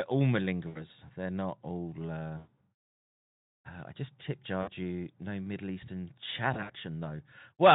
all malingerers. They're not all. Uh, uh, I just tip jarred you. No Middle Eastern chat action though. Well,